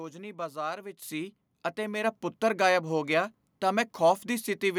ਸਰੋਜਨੀ ਬਾਜ਼ਾਰ ਵਿੱਚ ਸੀ ਅਤੇ ਮੇਰਾ ਪੁੱਤਰ ਗਾਇਬ ਹੋ ਗਿਆ ਤਾਂ ਮੈਂ ਖੌਫ਼ ਦੀ ਸਥਿਤੀ